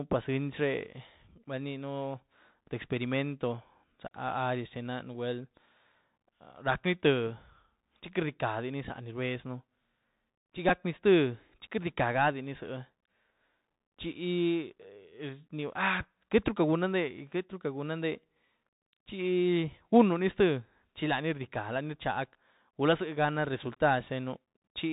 paceizy re, bal rníenú tïé experimento zá áh área xtena nugwuel rac´ni tïé chi queity rdicadini za ni rbezën, chi gac´ni ztïé chi queity rdicadini zë, chi rnyieu ¡ah queityruca guna ndé, queityruca guna ndé! Chi gunu ni ztïé chilani rdica, lani rchag, gula ziega na resultad xtenú chi